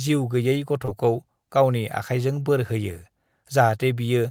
जिउ गैयै गथ'खौ गावनि आखाइजों बोर होयो, जाहाथे बियो